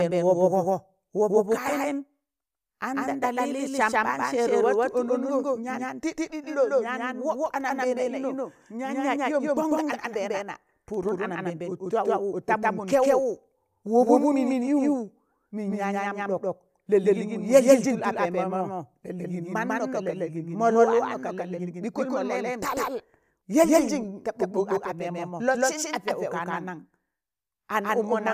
anambẹẹn wọbgọ wọbụk kayịm, an da ɗalilin sam ɓaan sẹẹrọ watụ ọngọ n yaan tị ɗịllọ, n yaan wọb anambẹẹna ịno, n yaan yas ɗịyọm kọn gaa anam bẹna pụụdụm anambẹẹna ọtawụ ọtawụn kẹwụ wọbụn mịnị ịwụ, mịn yaan yam ɗọk la lịịnmụ yẹlzịn tụl apẹ mẹmọ, lịịn mannọ ka lalịịn mọl waano, ka ɓịkọl mọllẹyịm tal, yẹlzịn ta ɓ̣ọk ɓọk apẹ mamọ lọsịn apẹ ụkan nan an ụkmọ